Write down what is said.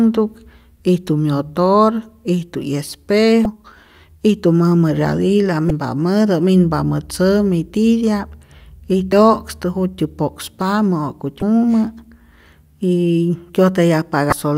ijtu myotor, ijtu 'yespejo, ijtu mäjmä ryadila minpamätä, minpamä tzämi titya'p, ijtu pyo'kstäk jut'tyä po'kspamä ja'kutyä manhumä, y kyojtayajpa